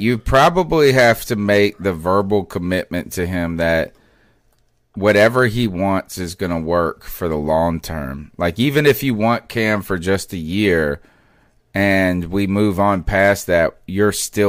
you probably have to make the verbal commitment to him that whatever he wants is going to work for the long term. Like, even if you want Cam for just a year and we move on past that, you're still